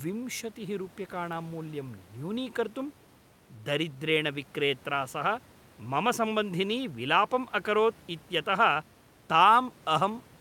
विंशतिः रूप्यकाणां मूल्यं न्यूनीकर्तुं दरिद्रेण विक्रेत्रा सह मम सम्बन्धिनी विलापम् अकरोत् इत्यतः ताम् अहम्